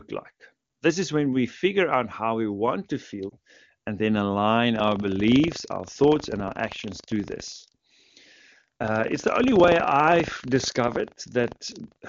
like? This is when we figure out how we want to feel and then align our beliefs, our thoughts, and our actions to this. Uh, it's the only way I've discovered that